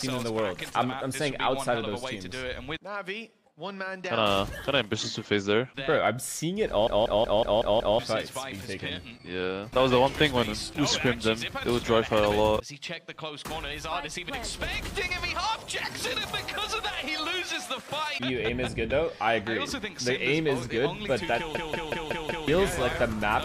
teams in the world. I'm, I'm saying outside of those teams. Navi, one man down. Kinda, kinda ambitious to face there. Bro, I'm seeing it all fights being taken. Yeah, that was the one thing when we oh, scrimmed them. It was dry fight a lot. He checked the close corner. His artist even expecting him. He half it, and because of the fight. You aim is good though. I agree. I the aim is good, but that it feels like the map